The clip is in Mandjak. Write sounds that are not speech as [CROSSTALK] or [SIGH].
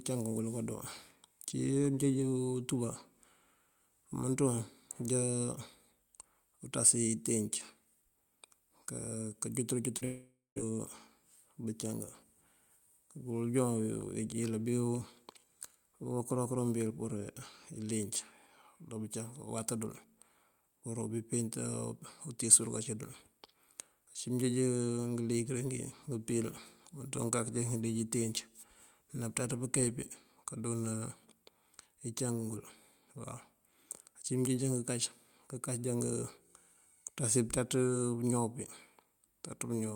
ngëcang ngël kando. uncí mënjeej untúba umënţ wun ajá [HESITATION] unţáasi itenc kanjutër jutër bëncang. Uwul joon unyíil bíwu karo këroon yël ulinc, undo bëncang uwat dël pur umpíint utíis kancí dul. Uncí mënjeej ngëlingalul ngëmpíl ngëmënţa ngun kak ajá ngënjeej intenc uwala pënţaţ pënkay pí kandoona incang ngul waw. Uncí ngënjeej ngënkac, ngënkac já ngënţasi pënţaţ pëñaw bí, pënţaţ pëñaw